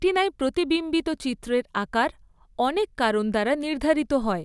রেটিনায় প্রতিবিম্বিত চিত্রের আকার অনেক কারণ দ্বারা নির্ধারিত হয়।